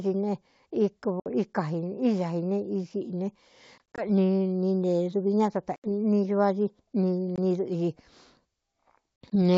ne o í kaiíñai ne isiꞌī ne ni ni ntee dɨvi ñá atani ñuá ñí n ni dɨꞌɨ ñi ne